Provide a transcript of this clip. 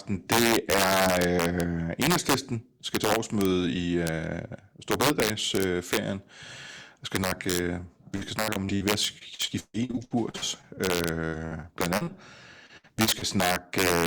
det er øh, enhedslisten, skal til årsmøde i øh, Storbededagsferien. Øh, skal snakke, øh, vi skal snakke om, at de er ved at skifte EU-kurs, øh, blandt andet. Vi skal snakke